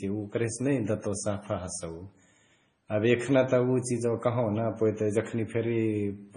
ओकरसे नै दंतवा साफा हसउ । एबे एखना त उ चिजवा कहाँवा ना पवेतई जखनी फेरी